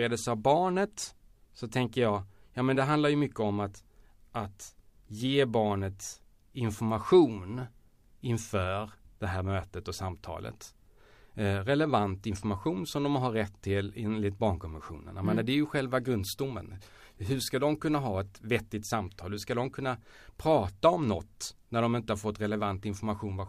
av barnet så tänker jag, ja men det handlar ju mycket om att, att ge barnet information inför det här mötet och samtalet. Eh, relevant information som de har rätt till enligt barnkonventionen. Mm. det är ju själva grundstommen. Hur ska de kunna ha ett vettigt samtal? Hur ska de kunna prata om något när de inte har fått relevant information vad